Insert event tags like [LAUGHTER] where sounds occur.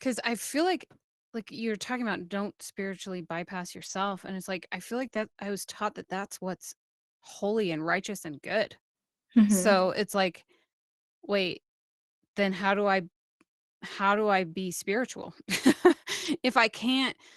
because i feel like like you're talking about don't spiritually bypass yourself and it's like i feel like that i was taught that that's what's holy and righteous and good mm-hmm. so it's like wait then how do i how do i be spiritual [LAUGHS] if i can't